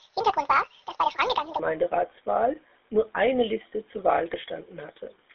Hintergrund war, dass bei der vorangegangenen Gemeinderatswahl nur eine Liste zur Wahl gestanden hatte.